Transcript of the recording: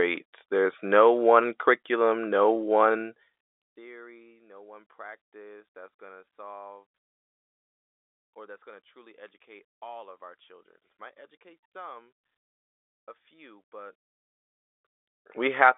great. There's no one curriculum, no one theory, no one practice that's going to solve or that's going to truly educate all of our children. It might educate some, a few, but we have